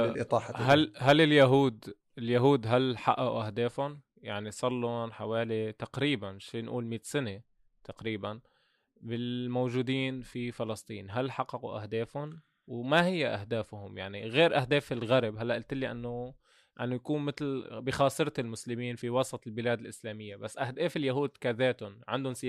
للإطاحة هل هل اليهود اليهود هل حققوا أهدافهم؟ يعني صار لهم حوالي تقريبا شي نقول 100 سنة تقريبا بالموجودين في فلسطين هل حققوا أهدافهم وما هي أهدافهم يعني غير أهداف الغرب هلا قلت لي أنه أنه يكون مثل بخاصرة المسلمين في وسط البلاد الإسلامية بس أهداف اليهود كذاتهم عندهم